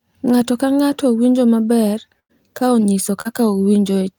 Ng’ato ka ng’ato winjo maber ka onyiso kaka owinjo e